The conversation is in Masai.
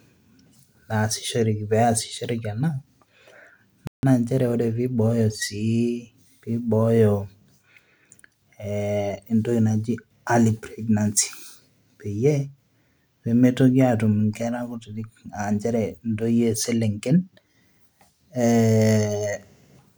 naasishoreki peesishoreki ena naa nchere ore piibooyo sii piibooyo entoki naji early pregnancy peyie mitoki atum nkera kutitik nchere ntoyie selenken ee